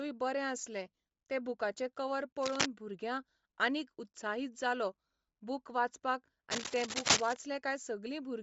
बरें आसले तें बुकाचें कवर पळोवन भुरग्यां आनीक उत्साहीत जालो बूक वाचपाक आनी ते बूक वाचले काय सगलीं